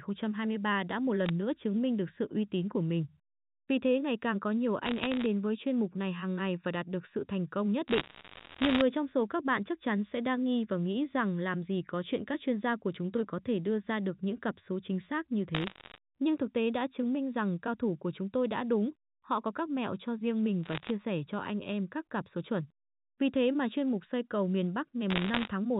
2023 đã một lần nữa chứng minh được sự uy tín của mình. Vì thế ngày càng có nhiều anh em đến với chuyên mục này hàng ngày và đạt được sự thành công nhất định. Nhiều người trong số các bạn chắc chắn sẽ đang nghi và nghĩ rằng làm gì có chuyện các chuyên gia của chúng tôi có thể đưa ra được những cặp số chính xác như thế. Nhưng thực tế đã chứng minh rằng cao thủ của chúng tôi đã đúng, họ có các mẹo cho riêng mình và chia sẻ cho anh em các cặp số chuẩn. Vì thế mà chuyên mục xây cầu miền Bắc ngày 5 tháng 1